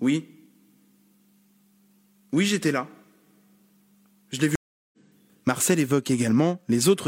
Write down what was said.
Oui. Oui, j'étais là. Je l'ai vu Marcel évoque également les autres